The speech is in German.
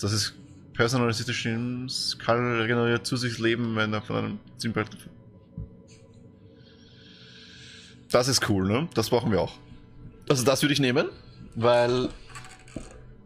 das ist personalisierte Streams. Karl regeneriert zu sich Leben, wenn er von einem Zimbald. Das ist cool, ne? Das brauchen wir auch. Also das würde ich nehmen, weil